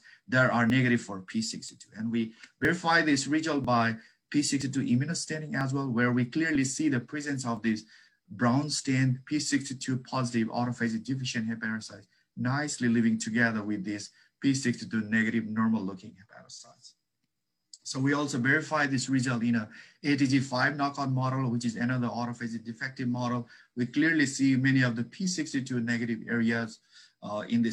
that are negative for P62. And we verify this result by P62 immunostaining as well, where we clearly see the presence of this brown stained P62 positive autophagy deficient hepatocytes nicely living together with these P62 negative normal looking hepatocytes. So we also verify this result in a ATG5 knockout model, which is another autophagy defective model. We clearly see many of the P62 negative areas uh, in this